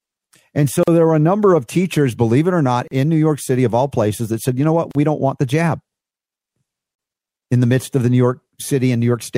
And so there were a number of teachers, believe it or not, in New York City of all places that said, you know what, we don't want the jab in the midst of the New York City and New York State